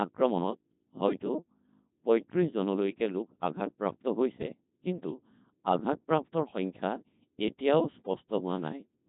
আক্ৰমণত হয়তো পঁয়ত্ৰিশজনলৈকে আঘাতপ্ৰাপ্ত হৈছে, কিন্তু আঘাতপ্ৰাপ্তৰ সংখ্যা এতিয়াও স্পষ্ট হোৱা নাই।